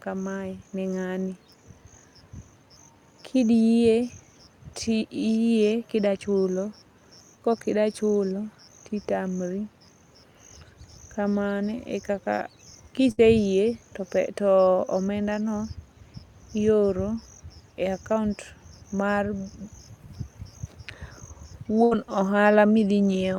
kamae ni ng'ani. Kidhi yie tiyie kidachulo. Kokida chulo, titamri. Kamano e kaka .Kiseyie to omendano ioro e account mar wuon ohala midhi nyiewo